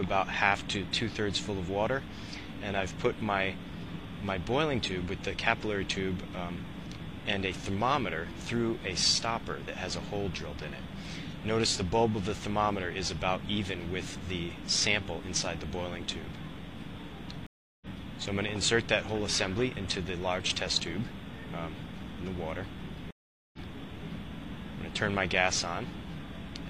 about half to two-thirds full of water, and I've put my, my boiling tube with the capillary tube um, and a thermometer through a stopper that has a hole drilled in it. Notice the bulb of the thermometer is about even with the sample inside the boiling tube. So I'm going to insert that whole assembly into the large test tube um, in the water. I'm going to turn my gas on